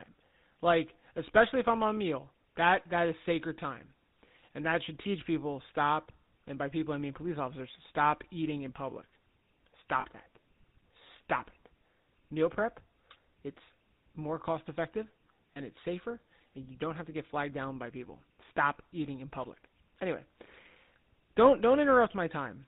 like especially if i'm on meal that that is sacred time and that should teach people stop and by people I mean police officers, stop eating in public. Stop that. Stop it. Meal prep, it's more cost effective and it's safer and you don't have to get flagged down by people. Stop eating in public. Anyway, don't don't interrupt my time.